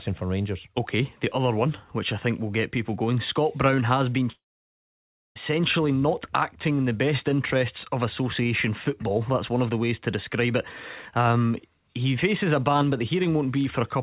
for Rangers. Okay, the other one, which I think will get people going. Scott Brown has been essentially not acting in the best interests of association football. That's one of the ways to describe it. Um, he faces a ban, but the hearing won't be for a couple